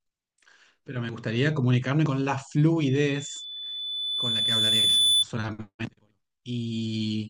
pero me gustaría comunicarme con la fluidez con la que hablan ellos solamente. Y